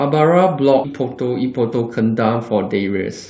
Sabra bought Epok Epok Kentang for Darrius